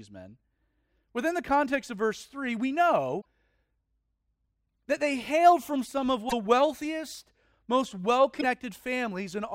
men, within the context of verse 3, we know that they hailed from some of wealthiest, most well connected families in